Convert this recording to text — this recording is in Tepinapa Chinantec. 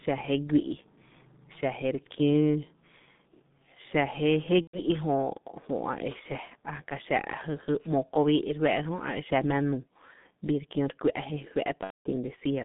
ajé guí’ xa je re kiöö, xa jé jö a exa jy jy a ka xa jy ‘mo kóó’ béé’ re fⱥⱥ’ra jö a exa mⱥⱥ nuu, bii re kióó re kuⱥ’ je fⱥⱥ’ ta’ xin desierto